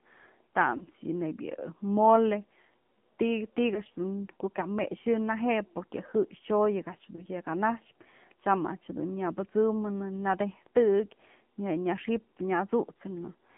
tamës yë nebyë yë mole, ti'ik a'ax dun kya mexyë neje'e porque jë'ëxchoy a'ax dun yak anaxpëtya a'ax dun nyëpësëmënën nadejtë, je nyaxi'ip nyasu'utsënë